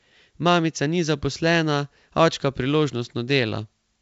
Mamica ni zaposlena, očka priložnostno dela.